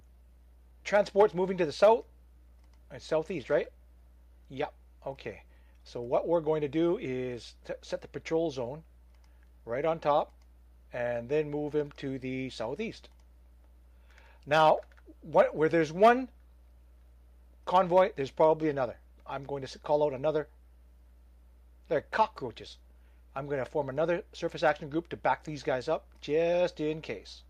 transports moving to the south. It's uh, southeast, right? Yep, okay. So what we're going to do is set the patrol zone right on top and then move him to the southeast. Now, what, where there's one convoy, there's probably another. I'm going to call out another. They're cockroaches. I'm going to form another surface action group to back these guys up just in case.